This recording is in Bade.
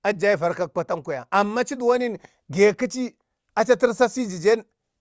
aci jai varkak patan kwaya. Amma achi duwo gaikaci acha tərsasi jijen